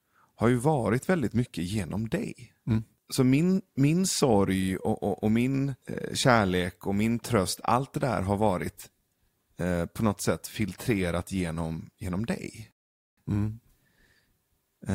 har ju varit väldigt mycket genom dig. Mm. Så min, min sorg och, och, och min eh, kärlek och min tröst, allt det där har varit eh, på något sätt filtrerat genom, genom dig. Mm.